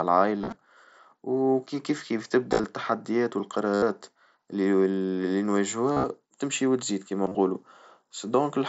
العائلة، وكيف كيف تبدأ التحديات و القرارات لنواجهوها تمشي وتزيد كيما نقولو، سدو